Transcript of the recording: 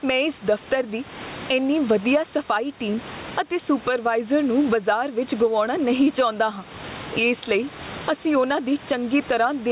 ਮੈਂ ਇਸ ਦਫਤਰ ਦੀ ਇੰਨੀ ਵਧੀਆ ਸਫ਼ਾਈ ਟੀਮ ਅਤੇ ਸੁਪਰਵਾਈਜ਼ਰ ਨੂੰ ਬਾਜ਼ਾਰ ਵਿੱਚ ਗੁਆਉਣਾ ਨਹੀਂ ਚਾਹੁੰਦਾ ਹਾਂ। ਇਸ ਲਈ, ਅਸੀਂ ਉਨ੍ਹਾਂ ਦੀ ਚੰਗੀ ਤਰ੍ਹਾਂ